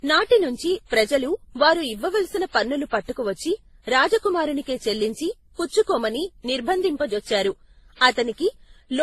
నాటినుంచీ, ప్రజలు, వారు ఇవ్వవలసిన పన్నులు పట్టుకువచ్చి, రాజకుమారునికే చెల్లించి, పుచ్చుకోమని, నిర్బంధింపజొచ్చారు, అతనికి,